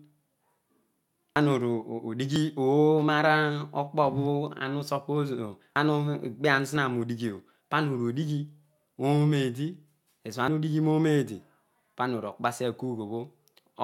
pana nue dighi oonedi eze bho ana udigh noonedi pana nuokpagi agugu obhe